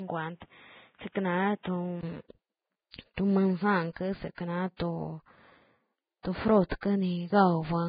want sekna to to mansanke sekna to to frot kani gawban